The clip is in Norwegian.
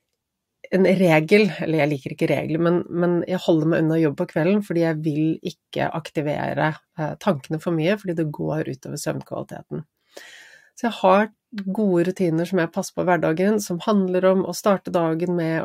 en regel, eller jeg liker ikke regler, men, men, jeg holder meg unna jobb på kvelden fordi jeg vil ikke aktivere eh, tankene for mye, fordi det går utover søvnkvaliteten. Så jeg har gode rutiner som jeg passer på hverdagen, som handler om å starte dagen med